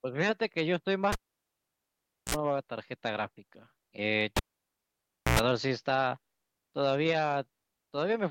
Pues fíjate que yo estoy más nueva tarjeta gráfica. Eh, procesador sí está todavía, todavía me